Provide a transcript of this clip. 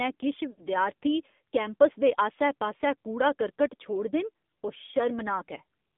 किश विद्यार्थी कैंपस दे आस्सै पास्सै कूड़ा करकट छोड़दे न, ओह् शर्मनाक ऐ।